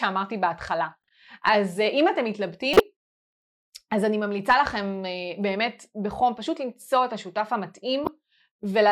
שאמרתי בהתחלה. אז אה, אם אתם מתלבטים, אז אני ממליצה לכם אה, באמת בחום פשוט למצוא את השותף המתאים ולעשות